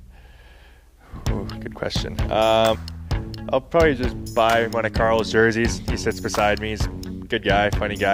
good question. Um, I'll probably just buy one of Carl's jerseys. He sits beside me. He's a good guy, funny guy.